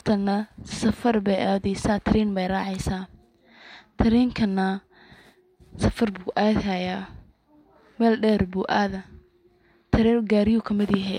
qoftan na safar Bay adeysa train Bay raaceysa, treynkan na safar bu adi haya, Mel dheer bu adah, treyn gaariyuhu kamid yehe